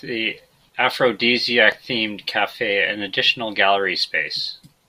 an aphrodisiac-themed cafe and additional gallery space.